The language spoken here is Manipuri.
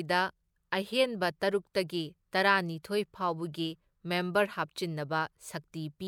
ꯑꯍꯦꯟꯕ ꯇꯔꯨꯛꯇꯒꯤ ꯇꯔꯥꯅꯤꯊꯣꯢ ꯐꯥꯎꯕꯒꯤ ꯃꯦꯝꯕꯔ ꯍꯥꯞꯆꯤꯟꯅꯕ ꯁꯛꯇꯤ